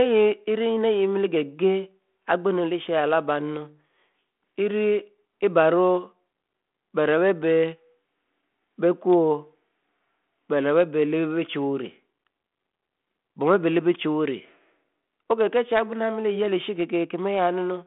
enui ayah imieh gbehgbieh, igbenu, iri ibiero abie leh-ichie wuiri bon abieleh che wuri, bon abie leh bechie-wuri beieh bie bieh leh agben-nue ohieh mieleyle-l ishaki nne